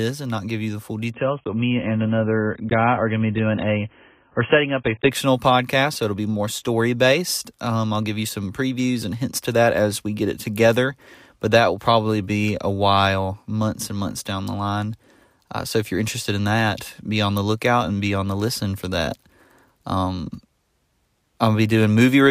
is and not give you the full details. But me and another guy are going to be doing a or setting up a fictional podcast, so it'll be more story based. Um, I'll give you some previews and hints to that as we get it together but that will probably be a while, months and months down the line. Uh, so if you're interested in that, be on the lookout and be on the listen for that. Um, I'll be doing movie